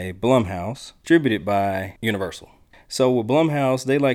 Blumhouse, distributed by Universal. So with Blumhouse, they like